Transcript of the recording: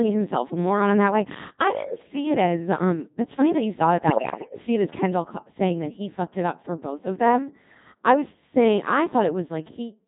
himself a moron in that way. I didn't see it as um that's funny that you saw it that way. I didn't see it as Kendall ca- saying that he fucked it up for both of them. I was saying I thought it was like he